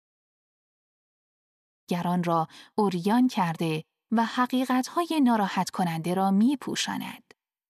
تسلا بخش مورد قبول دیگران را اوریان کرده و حقیقت های ناراحت کننده را می پوشند.